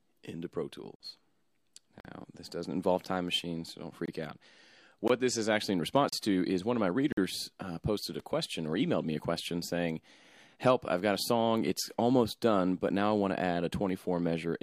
into Pro Tools. Now, this doesn't involve time machines, so don't freak out. What this is actually in response to is one of my readers uh, posted a question or emailed me a question saying, Help, I've got a song, it's almost done, but now I want to add a 24 measure